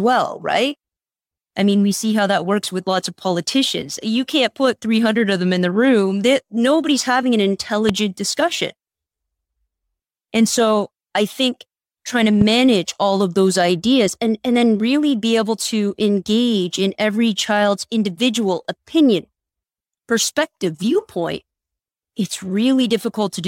well right i mean we see how that works with lots of politicians you can't put 300 of them in the room that nobody's having an intelligent discussion and so i think trying to manage all of those ideas and, and then really be able to engage in every child's individual opinion, perspective, viewpoint. It's really difficult to